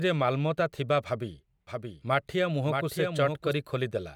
ମାଲ୍ମତା ଥିବା ଭାବି, ମାଠିଆ ମୁହଁକୁ ସେ ଚଟ୍‌କରି ଖୋଲିଦେଲା ।